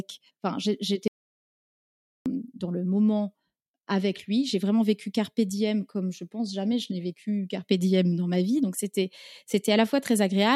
enfin j'étais dans le moment avec lui. J'ai vraiment vécu carpe diem comme je pense jamais je n'ai vécu carpe diem dans ma vie. Donc c'était c'était à la fois très agréable,